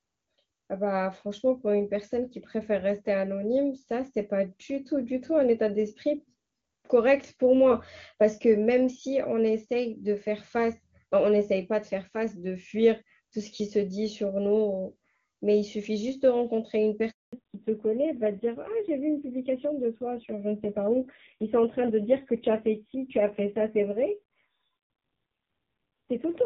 Ah Bah, franchement, pour une personne qui préfère rester anonyme, ça, c'est pas du tout, du tout un état d'esprit correct pour moi. Parce que même si on essaye de faire face, enfin, on n'essaye pas de faire face, de fuir tout ce qui se dit sur nous, mais il suffit juste de rencontrer une personne qui te connaît, elle va te dire, Ah, j'ai vu une publication de toi sur je ne sais pas où. Ils sont en train de dire que tu as fait ci, tu as fait ça, c'est vrai. t'es tout le temps